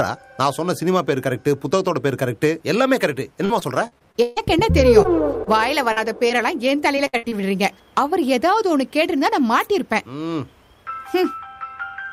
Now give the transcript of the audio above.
நான் சொன்ன சினிமா பேர் கரெக்ட் புத்தகத்தோட பேர் கரெக்ட் எல்லாமே கரெக்ட் என்னமா சொல்ற எனக்கு என்ன தெரியும் வாயில வராத பேரெல்லாம் ஏன் தலையில கட்டி விடுறீங்க அவர் ஏதாவது ஒன்று கேட்டிருந்தா நான் மாட்டியிருப்பேன்